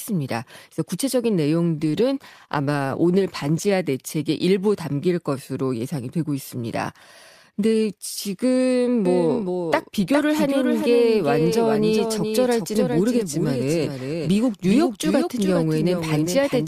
했습니다. 그래서 구체적인 내용들은 아마 오늘 반지하 대책의 일부 담길 것으로 예상이 되고 있습니다. 근데 지금 뭐딱 비교를 하는 게 완전히 적절할지는 모르겠지만은 미국 뉴욕주 같은 경우에는 반지하 대책을